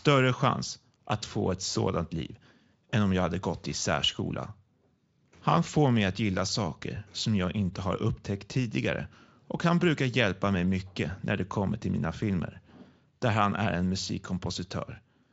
större chans att få ett sådant liv än om jag hade gått i särskola. Han får mig att gilla saker som jag inte har upptäckt tidigare och han brukar hjälpa mig mycket när det kommer till mina filmer, där han är en musikkompositör.